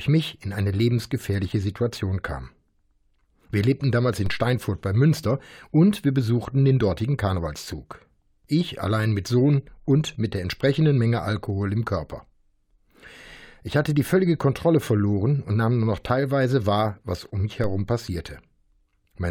mich in eine lebensgefährliche Situation kam. Wir lebten damals in Steinfurt bei Münster und wir besuchten den dortigen Karnevalszug. Ich allein mit Sohn und mit der entsprechenden Menge Alkohol im Körper. Ich hatte die völlige Kontrolle verloren und nahm nur noch teilweise wahr, was um mich herum passierte. Mein